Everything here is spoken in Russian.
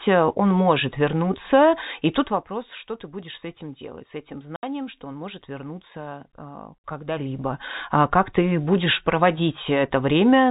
э, он может вернуться, и тут вопрос, что ты будешь с этим делать, с этим знанием, что он может вернуться э, когда-либо, а как ты будешь проводить это время,